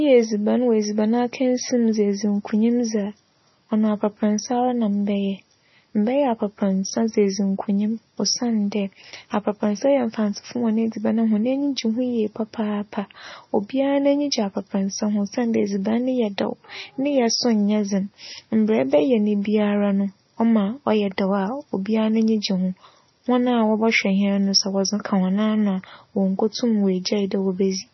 edziban wͻ edziban akansi mu dze edzi nkonyim dze a, ͻno apapransa ara na mebɛyɛ. Mebɛyɛ apapransa dze edzi nkonyim osiandɛ, apapransa yɛ Mfantsefo hͻn edziban a hͻn enyi gye ho yie papaapa. Obiara n'enyi gye apapransa ho osiandɛ edziban no yɛ dɛw, ne yɛ so nnyɛ dzen. Mbrɛ ebɛyɛ no biara no ͻma ͻyɛ dɛw a obiara n'enyi gye ho. Hͻn a wͻbͻhwɛ hɛn no, sɛ wͻdze ka hͻn ano, wonnkotum woegyae dɛ wobedzi.